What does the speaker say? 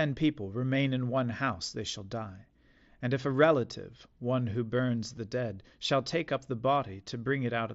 ten people remain in one house, they shall die. And if a relative, one who burns the dead, shall take up the body to bring it out of